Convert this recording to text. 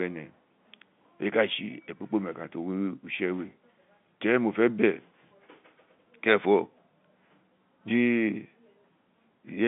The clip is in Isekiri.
were eyi ka tsi ekpikpome we nekan tio wi ubo utse we to ri eren mo fe be keren fo gin